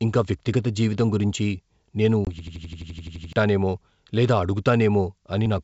ఇంకా వ్యక్తిగత జీవితం గురించి నేను అంటానేమో లేదా అడగుతానేమో అని నాకు